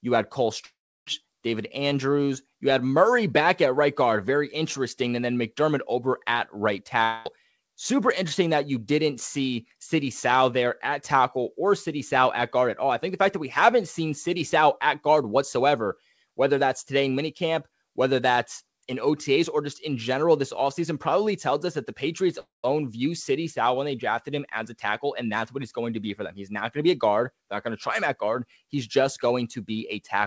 you had Cole Strange, David Andrews. You had Murray back at right guard, very interesting. And then McDermott over at right tackle. Super interesting that you didn't see Sidy Sow there at tackle or Sidy Sow at guard at all. I think the fact that we haven't seen Sidy Sow at guard whatsoever, whether that's today in minicamp, whether that's in OTAs or just in general this offseason, probably tells us that the Patriots alone view Sidy Sow when they drafted him as a tackle, and that's what he's going to be for them. He's not going to be a guard, not going to try him at guard. He's just going to be a tackle.